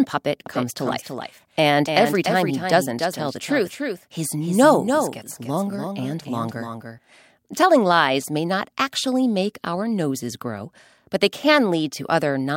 puppet comes to life, and every time he doesn't tell the truth, his nose gets longer and longer. Telling lies may not actually make our noses grow, but they can lead to other not